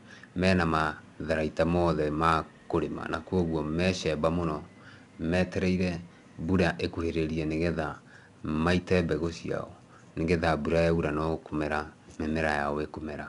mena matharaita mothe ma kũrĩma na kwoguo me cemba mũno, metereire mbura ĩkuhĩrĩrie nĩ getha maite mbegũ ciao nĩ getha mbura yaura no kũmera mĩmera yao ĩkũmera.